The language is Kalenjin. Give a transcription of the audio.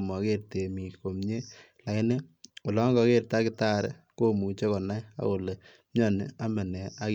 komager temiik komyei lakini olaan kagere dakitarii koyachei konai akole mianii annan ame nee